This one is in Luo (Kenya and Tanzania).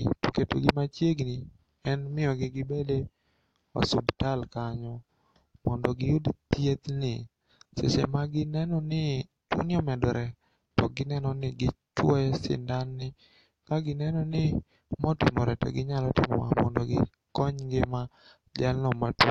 to ketogi machiegni en miyogi gibede osuptal kanyo mondo giyud thiethni sechema ginenoni tuoni omedore to ginenoni gichuoyo sindanni ka ginenoni ma otimore to ginyalo timo ma mondogikony ngima jalno matuono.